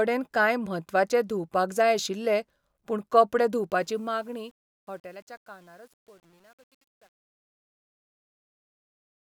कांय म्हत्वाचे धुवपाक जाय आशिल्ले, पूण कपडे धुवपाची मागणी हॉटेलाच्या कानारच पडलीना कशी दिसता. कितें करचें तेंच कळना